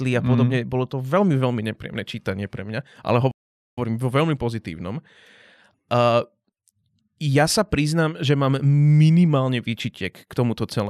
a mhm. podobne. Mm-hmm. Bolo to veľmi, veľmi nepríjemné čítanie pre mňa, ale hovorím vo veľmi pozitívnom. Uh, ja sa priznám, že mám minimálne výčitek k tomuto